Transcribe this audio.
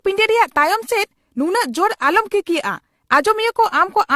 ᱯᱤᱸᱰᱟᱹ ᱨᱮᱭᱟᱜ ᱛᱟᱭᱚᱢ ᱥᱮᱫ ᱱᱩᱱᱟᱹᱜ ᱡᱳᱨ ᱟᱞᱚᱢ ᱠᱤᱠᱭᱟᱹᱜᱼᱟ ᱾ ᱟᱸᱡᱚᱢᱤᱭᱟᱹ ᱠᱚ ᱟᱢ ᱠᱚ